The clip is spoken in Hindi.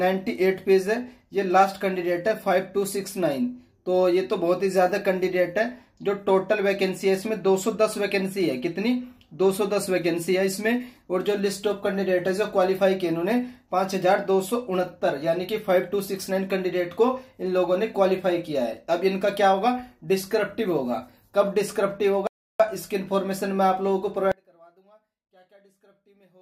नाइन्टी एट पेज है ये लास्ट कैंडिडेट है फाइव टू सिक्स नाइन तो ये तो बहुत ही ज़्यादा कैंडिडेट है जो टोटल वैकेंसी है इसमें दो सौ दस वैकेंसी है कितनी दो सौ दस वैकेंसी है इसमें और जो लिस्ट ऑफ कैंडिडेट है जो क्वालिफाई किए इन्होंने पाँच हज़ार दो सौ उनहत्तर यानी कि five two six nine candidate को इन लोगों ने क्वालिफाई किया है अब इनका क्या होगा डिस्क्रप्टिव होगा कब डिस्क्रिप्टिव होगा इसकी इन्फॉर्मेशन मैं आप लोगों को प्रोवाइड